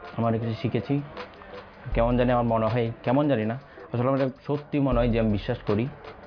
আমার কিছু শিখেছি কেমন জানি আমার মনে হয় কেমন জানি না আসলে আমার সত্যি মনে হয় যে আমি বিশ্বাস করি